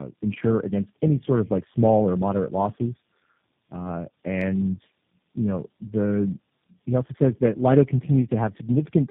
insure against any sort of like small or moderate losses. Uh, and you know the he also says that Lido continues to have significant